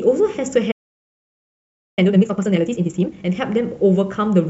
also has to handle the mix of personalities in his team and help them overcome the